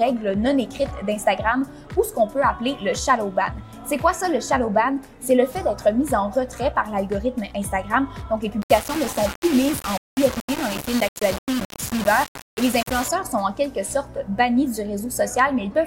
règles non écrites d'Instagram ou ce qu'on peut appeler le shallow ban. C'est quoi ça, le shallow ban? C'est le fait d'être mis en retrait par l'algorithme Instagram, donc les publications ne sont plus mises en priorité dans les fils d'actualité des suiveurs et les influenceurs sont en quelque sortent sorte bannis du réseau social, mais ils peuvent